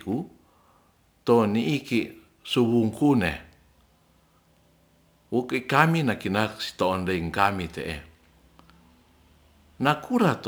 ku toni'iki suwungkune wukikami nakinas stondeingkami te'e nakura